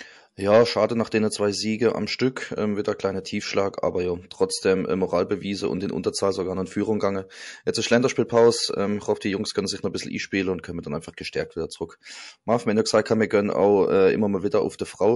du? Ja, schade, nach den zwei Siege am Stück ähm, wieder kleiner Tiefschlag, aber ja, trotzdem äh, Moralbewiese und in Unterzahl sogar noch in Führung gegangen. Jetzt ist Länderspielpause, ähm, ich hoffe, die Jungs können sich noch ein bisschen einspielen und können dann einfach gestärkt wieder zurück. Marv, wenn du gesagt kann, wir können auch äh, immer mal wieder auf die Frau